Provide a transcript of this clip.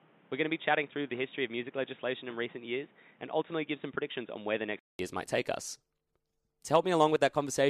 We're going to be chatting through the history of music legislation in recent years and ultimately give some predictions on where the next few years might take us. To help me along with that conversation